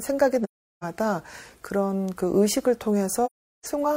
생각이 때마다 그런 그 의식을 통해서 승화하는